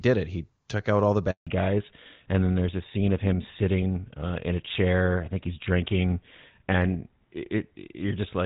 did it. He took out all the bad guys, and then there's a scene of him sitting uh, in a chair. I think he's drinking, and it, it you're just like,